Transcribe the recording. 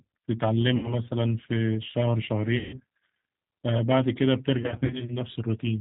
تتعلمها مثلا في شهر شهرين آه، بعد كده بترجع تاني لنفس الروتين